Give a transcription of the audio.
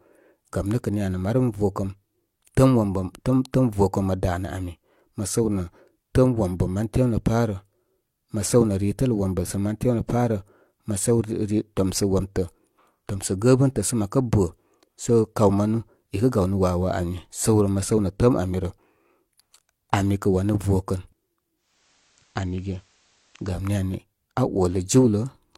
Gam nə kə niya nə marəm vokəm. Təəm wombəm, təəm vokəm mə danə ami. Mə səw nə təəm wombəm man temlə pá rə. mə səw nə ritələ wombəl sə man temlə pá rə. Mə səw riri tomsə womtə, tomsə gəbəntə sə məkə bə sə kaw manu ikə gawnə wawa ani səw rə, mə səw nə təəm ami rə. Ami kə wanu vokən. Amige gam ni ani aa olə jiwlə